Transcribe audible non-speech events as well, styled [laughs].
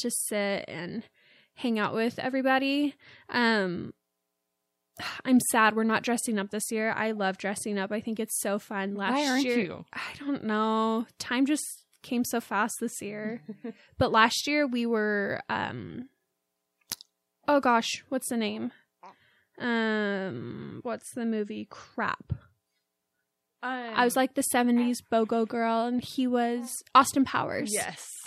to sit and hang out with everybody. Um, I'm sad we're not dressing up this year. I love dressing up. I think it's so fun. Last Why aren't year, you? I don't know. Time just came so fast this year. [laughs] but last year we were um oh gosh, what's the name? um what's the movie crap um, I was um, like the 70s BOGO girl, and he was Austin Powers. Yes.